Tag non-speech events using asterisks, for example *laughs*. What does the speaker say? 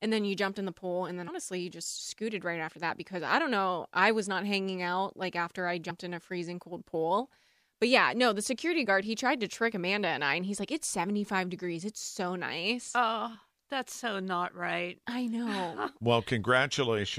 and then you jumped in the pool, and then honestly, you just scooted right after that because I don't know, I was not hanging out like after I jumped in a freezing cold pool. But yeah, no, the security guard, he tried to trick Amanda and I, and he's like, it's 75 degrees. It's so nice. Oh, that's so not right. I know. *laughs* well, congratulations.